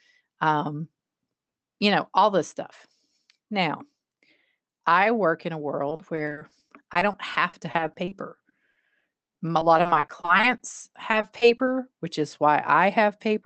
um, you know, all this stuff. Now, I work in a world where I don't have to have paper. A lot of my clients have paper, which is why I have paper,